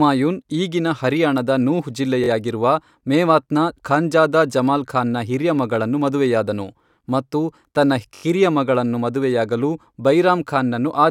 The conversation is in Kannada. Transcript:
ಹುಮಾಯೂನ್ ಈಗಿನ ಹರಿಯಾಣದ ನೂಹ್ ಜಿಲ್ಲೆಯಾಗಿರುವ ಮೇವಾತ್ನ ಖಾನ್ಜಾದಾ ಜಮಾಲ್ ಖಾನ್ ನ ಹಿರಿಯ ಮಗಳನ್ನು ಮದುವೆಯಾದನು ಮತ್ತು ತನ್ನ ಕಿರಿಯ ಮಗಳನ್ನು ಮದುವೆಯಾಗಲು ಬೈರಾಮ್ ಖಾನ್ ನನ್ನು